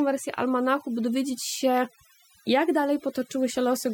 wersję almanachu, by dowiedzieć się, jak dalej potoczyły się losy